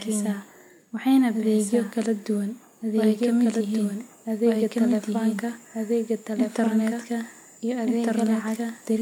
Kenya, waxayna bixisaa adeegyo kala duwan oo ay ka mid yihiin adeegga taleefanka, internetka,